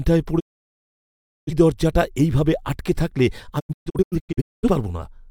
চিন্তায় পড়েছি দরজাটা এই ভাবে আটকে থাকলে আমি তো হোটেল থেকে বেরোতেই পারব না।